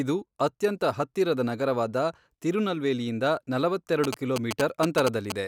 ಇದು ಅತ್ಯಂತ ಹತ್ತಿರದ ನಗರವಾದ ತಿರುನಲ್ವೇಲಿಯಿಂದ ನಲವತ್ತೆರೆಡು ಕಿಲೋಮೀಟರ್ ಅಂತರದಲ್ಲಿದೆ.